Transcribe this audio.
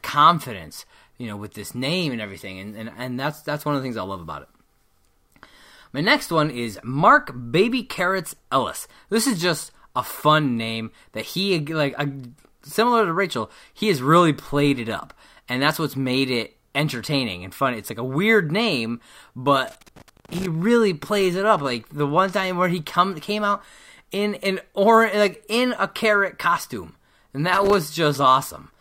confidence, you know, with this name and everything, and and, and that's that's one of the things I love about it. My next one is Mark Baby Carrots Ellis. This is just a fun name that he like a, similar to Rachel. He has really played it up, and that's what's made it entertaining and funny. It's like a weird name, but he really plays it up. Like the one time where he come came out in an orange, like in a carrot costume, and that was just awesome